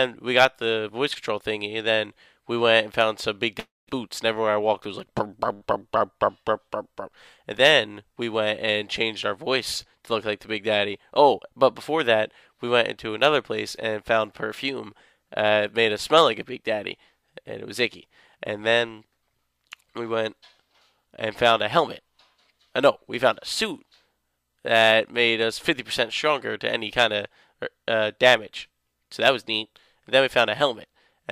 then we got the voice control thingy, and then we went and found some Big boots, and everywhere I walked, it was like, burp, burp, burp, and then we went and changed our voice to look like the Big Daddy. Oh, but before that, we went into another place and found perfume. Uh, made us smell like a Big Daddy, and it was icky. And then we went and found a helmet. Uh, no, we found a suit that made us 50% stronger to any kind of uh, damage. So that was neat. And then we found a helmet